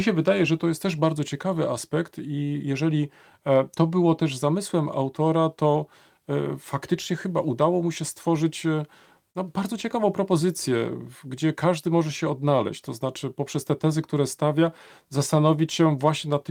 się wydaje, że to jest też bardzo ciekawy aspekt i jeżeli e, to było też zamysłem autora, to e, faktycznie chyba udało mu się stworzyć no, bardzo ciekawą propozycję, gdzie każdy może się odnaleźć, to znaczy poprzez te tezy, które stawia, zastanowić się właśnie nad